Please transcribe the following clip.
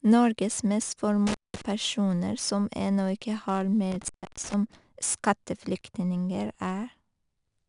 Norges mest formuende personer, som ennå ikke har meldt som skatteflyktninger, er...